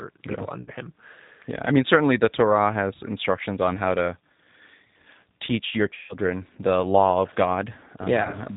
or people yeah. under him. Yeah, I mean, certainly the Torah has instructions on how to teach your children the law of God. Uh, yeah,